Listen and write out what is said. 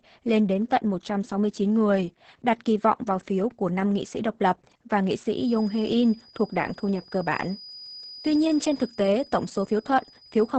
lên đến tận 169 người, đặt kỳ vọng vào phiếu của 5 nghị sĩ độc lập và nghị sĩ Yong Hae-in thuộc đảng thu nhập cơ bản. Tuy nhiên, trên thực tế, tổng số phiếu thuận, phiếu không